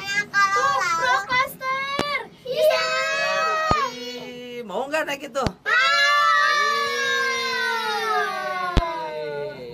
naik itu?